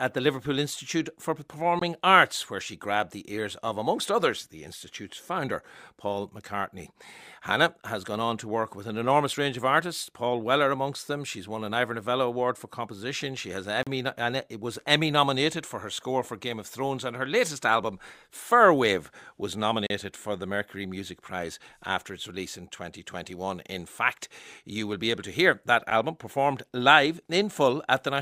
at the Liverpool Institute for Performing Arts, where she grabbed the ears of, amongst others, the Institute's founder, Paul McCartney. Hannah has gone on to work with an enormous range of artists, Paul Weller amongst them. She's won an Ivor Novello Award for composition. She has Emmy, and it was Emmy nominated for her score for Game of Thrones, and her latest album, Fir Wave, was nominated for the Mercury Music Prize after its release in 20. 2021. In fact, you will be able to hear that album performed live in full at the